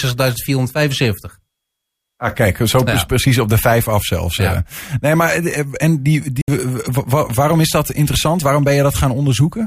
161.475. Ah, kijk, zo precies op de vijf af zelfs. Eh. Nee, maar en die, die, waarom is dat interessant? Waarom ben je dat gaan onderzoeken?